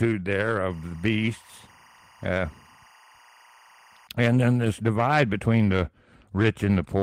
there of the beasts. Uh, and then this divide between the rich and the poor,